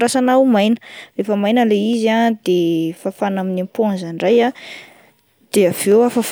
andrasana ho maina, rehefa maina le izy ah de fafana amin'ny eponza indray ah de avy eo ah fafana